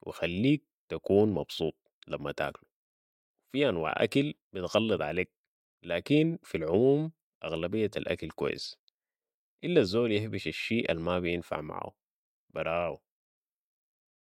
و بخليك تكون مبسوط لما تاكلو و في انواع اكل بتغلط عليك ، لكن في العموم أغلبية الاكل كويس الا الزول يهبش الشي الما بينفع معاهو براهو ،